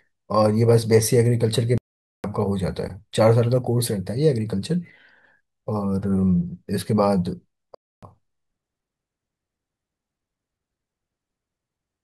और ये बस बेसिक एग्रीकल्चर के आपका हो जाता है चार साल का कोर्स रहता है ये एग्रीकल्चर और अम, इसके बाद